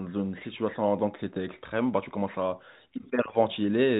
une situation d'anxiété extrême. Bah, tu commences à hyperventiler